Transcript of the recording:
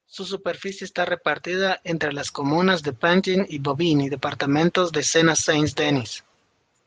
Su superficie está repartida entre las comunas de Pantin y Bobigny, departamento de Sena-Saint-Denis.